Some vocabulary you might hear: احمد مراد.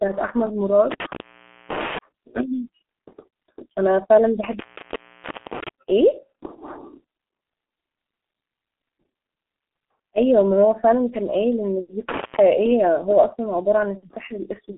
بتاعت احمد مراد انا فعلا ايه ايوه ما هو فعلا كان قايل ان دي حقيقيه هو اصلا عباره عن السحر الاسود